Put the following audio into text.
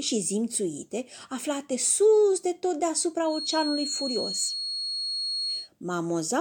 și zimțuite, aflate sus de tot deasupra oceanului furios. Mamozaurus